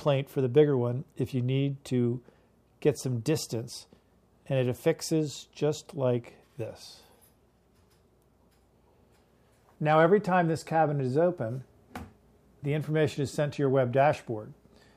plate for the bigger one if you need to get some distance and it affixes just like this. Now, every time this cabinet is open, the information is sent to your web dashboard.